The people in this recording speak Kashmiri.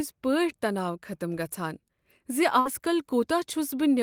پٲٹھۍ تناو ختم گژھان زِ ازكل كوتاہ چھُس بہٕ